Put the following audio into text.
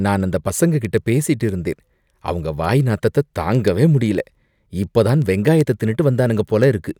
நான் அந்த பசங்க கிட்ட பேசிட்டு இருந்தேன். அவங்க வாய் நாத்தத்த தாங்கவே முடியல. இப்பதான் வெங்காயத்த தின்னுட்டு வந்தானுங்க போல இருக்கு.